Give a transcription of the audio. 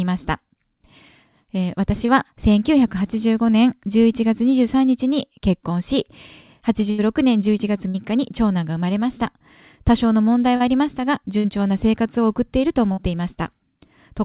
ましたえー、私は1985年11月23日に結婚し86年11月3日に長男が生まれました多少の問題はありましたが順調な生活を送っていると思っていましたと